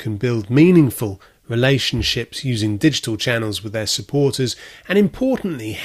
can build meaningful relationships using digital channels with their supporters, and importantly,